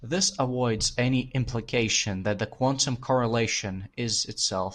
This avoids any implication that the quantum correlation is itself